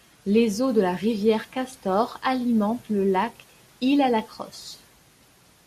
Les eaux de la rivière Castor alimente le lac Île-à-la-Crosse.